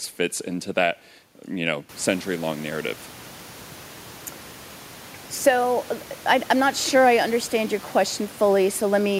fits into that, you know, century-long narrative. So I, am not sure I understand your question fully. So let me